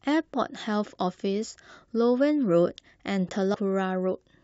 Airport Health Office Loewen Road and Telok Kurau Road